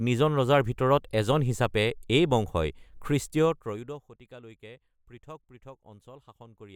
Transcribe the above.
তিনিজন ৰজাৰ ভিতৰত এজন হিচাপে এই বংশই খ্ৰীষ্টীয় ত্ৰয়োদশ শতিকালৈকে পৃথক পৃথক অঞ্চল শাসন কৰি